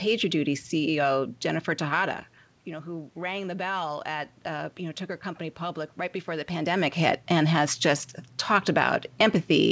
PagerDuty CEO Jennifer Tejada, you know, who rang the bell at, uh, you know, took her company public right before the pandemic hit and has just talked about empathy